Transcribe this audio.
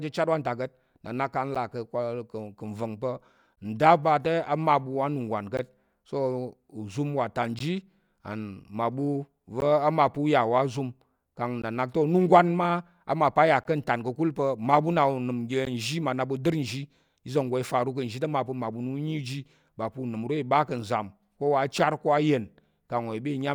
chichat ka̱t, nna nak kang nlà ko ka̱ nva̱ng pa̱ nda pa te ama ɓu wa anunggwan ka̱t so uzum uwa tán ji and mmaɓu va̱ mma pa̱ u yà wa azum kang nna nak te onunggwan ma. a ma pa̱ a yà ká̱ ntán ka̱kul pa̱ mmaɓu unəm uga nzhi, mmaɓu na ɓu dər nzhi, iza̱ nggo i fa ru ka̱ nzhi te, mmaɓu ɓu na u yi ji ba pa̱ unəm uro i ɓa ka̱ nzam ko wa achar, ko wa ayen kang i ba i nyam